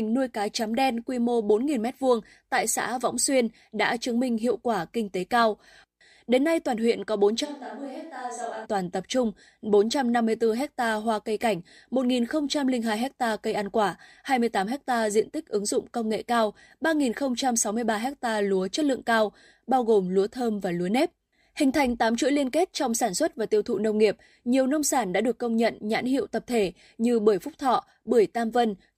nuôi cá chấm đen quy mô 4.000 m2 tại xã Võng Xuyên đã chứng minh hiệu quả kinh tế cao. Đến nay, toàn huyện có 480 ha rau an toàn tập trung, 454 ha hoa cây cảnh, 1.002 ha cây ăn quả, 28 ha diện tích ứng dụng công nghệ cao, 3.063 ha lúa chất lượng cao, bao gồm lúa thơm và lúa nếp hình thành 8 chuỗi liên kết trong sản xuất và tiêu thụ nông nghiệp. Nhiều nông sản đã được công nhận nhãn hiệu tập thể như bưởi Phúc Thọ, bưởi Tam Vân,